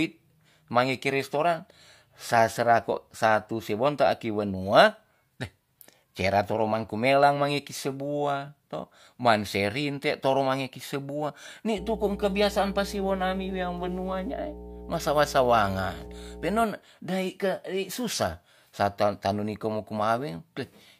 mange ke restoran sa sera ko sa tu sewonta aki wenua sera toro man kumelang mange ki sebua to man se rinte toro mangi ki sebua ni tu tong pe kebiasaan pa siwon nami wenua nyaai masawa sawangan we non dae ke ri susa sarta tanu niko mo kemaweng